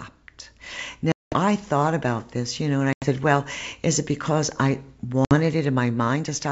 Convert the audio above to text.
stopped. Now, I thought about this, you know, and I said, well, is it because I wanted it in my mind to stop